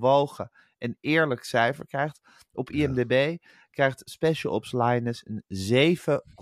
gewogen en eerlijk cijfer krijgt. Op IMDB krijgt Special Ops Lioness een